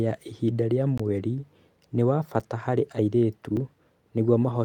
ya ihinda rĩa mweri nĩ wa bata harĩ airĩtu nĩguo mahote